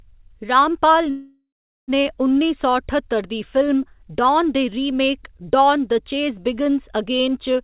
रामपाल ने उन्नी सौ ठत्तर दी फिल्म डान दे remake Don the chase begins again च